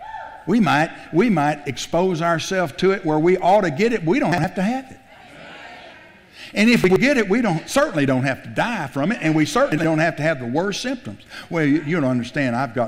We might, we might expose ourselves to it where we ought to get it. We don't have to have it. And if we get it, we don't, certainly don't have to die from it, and we certainly don't have to have the worst symptoms. Well, you, you don't understand. I've got